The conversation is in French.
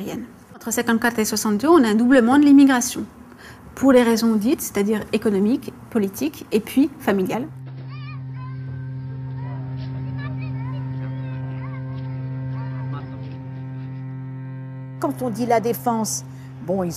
Entre 54 et 62, on a un doublement de l'immigration, pour les raisons dites, c'est-à-dire économiques, politiques et puis familiales. Quand on dit la défense, Bon, ils